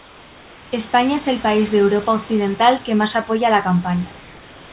España es el país de Europa Occidental que más apoya la campaña.